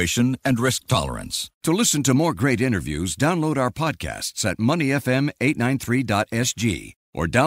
situation, and risk tolerance. To listen to more great interviews, download our podcasts at moneyfm893.sg or